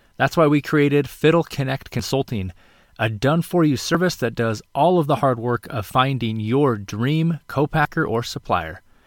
That's why we created Fiddle Connect Consulting, a done for you service that does all of the hard work of finding your dream copacker or supplier.